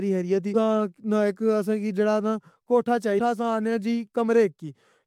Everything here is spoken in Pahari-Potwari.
ای خیریت ای۔ تُساں نہ اِک اساں کی جیڑا نہ کوٹھے چائنا کوتا اساں آخنے جی کمرے کی